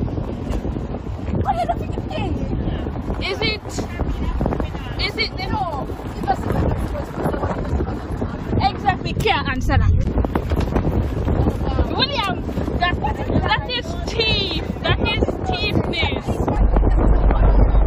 What is the freaking thing? Is it? Is it? No. Exactly. Care, not answer that. William, that that is thief. That is thiefness.